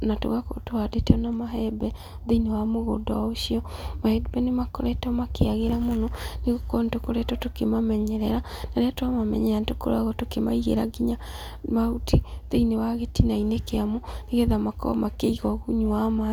na tũgakorũo rũhandĩte ona maembe thĩiniĩ wa mũgũnda o ũcio, maembe nĩmakoretũo makĩagĩra mũno nĩgũkorũo nĩtũkoretũo tũkĩmamenyerera na rĩrĩa tũamamenyerera nĩtũkoragũo tũkĩmaigĩra nginya mahuti thĩiniĩ wa gĩtinainĩ kĩamo nĩgetha makorũo makĩiga ũgunyi wa maaĩ